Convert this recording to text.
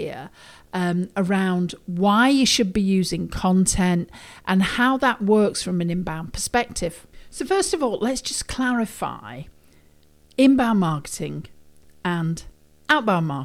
here. Um, around why you should be using content and how that works from an inbound perspective. So, first of all, let's just clarify inbound marketing and outbound